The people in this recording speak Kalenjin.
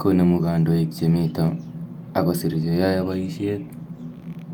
konemu kandoik che mito ako sir che yae poishet